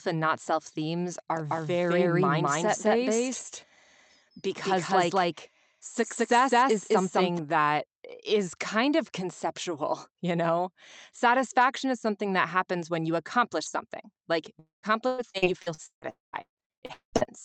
and not self themes are very mindset based because, like, success is something that is kind of conceptual, you know? Satisfaction is something that happens when you accomplish something. Like accomplish a thing, you feel satisfied it happens.